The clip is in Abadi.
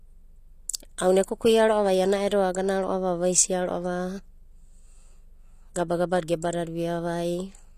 Ai ana eda agana avaisia ro'ava gababagada gebadada vivavai,